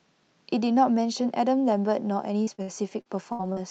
IT did not mention Adam lambert nor any specific performers